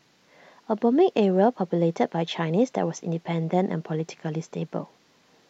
A booming area populated by Chinese that was independent and politically stable